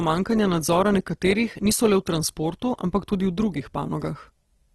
pomanjkanja nadzora nekaterih niso le v transportu, ampak tudi v drugih panogah.